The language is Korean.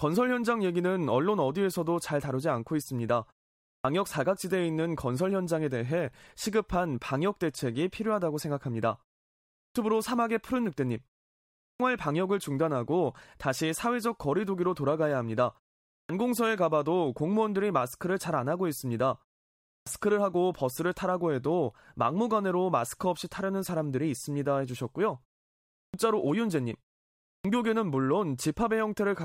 건설 현장 얘기는 언론 어디에서도 잘 다루지 않고 있습니다. 방역 사각지대에 있는 건설 현장에 대해 시급한 방역 대책이 필요하다고 생각합니다. 유튜브로 사막의 푸른 늑대님. 생활 방역을 중단하고 다시 사회적 거리두기로 돌아가야 합니다. 관공서에 가봐도 공무원들이 마스크를 잘 안 하고 있습니다. 마스크를 하고 버스를 타라고 해도 막무가내로 마스크 없이 타려는 사람들이 있습니다 해주셨고요. 문자로 오윤재님, 종교계는 물론 집합의 형태를